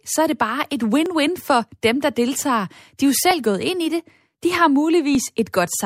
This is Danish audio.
så er det bare et win-win for dem, der deltager. De er jo selv gået ind i det. De har muligvis et godt